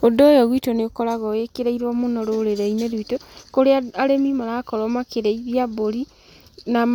Ũndũ ũyũ gwitũ nĩũkoragwo wĩkĩrĩirwo mũno rũrĩrĩ-inĩ rwitũ kũrĩa arĩmi marakorwo makĩrĩithia mbũri na